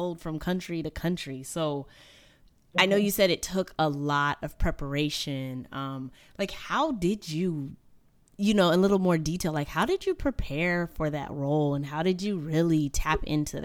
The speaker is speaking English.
from country to country. So I know mm-hmm. you said it took a lot of preparation. Um, like, how did you, you know, in a little more detail, like, how did you prepare for that role and how did you really tap into